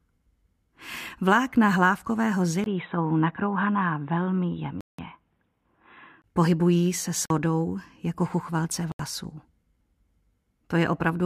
Vlákna hlávkového zelí jsou nakrouhaná velmi jemně. Pohybují se s vodou jako chuchvalce vlasů. To je opravdu